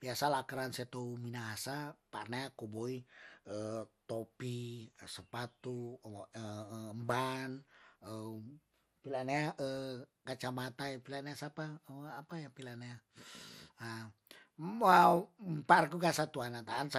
biasa lakeran setu minahasa, pa'nea kubui topi. sepatu, ban, pilanea kacamata. ya pilanea sapa apa ya pilanea, par ku kasa tu ana taan, sa